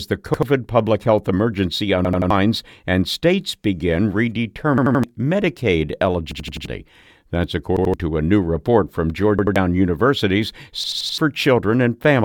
the COVID public health emergency unwinds and states begin redetermining Medicaid eligibility. That's according to a new report from Georgetown University's Center for Children and